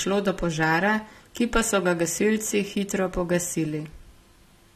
prišlo do požara, ki pa so ga gasilci hitro pogasili.